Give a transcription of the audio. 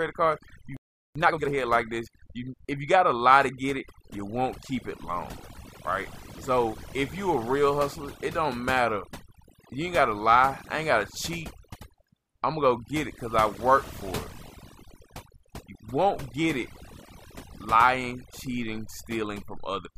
credit cards. You're not gonna get ahead like this. You if you got a lot to get it, you won't keep it long, right? Mm. So if you a real hustler, it don't matter. You ain't gotta lie. I ain't gotta cheat. I'm gonna go get it because I work for it. You won't get it lying, cheating, stealing from other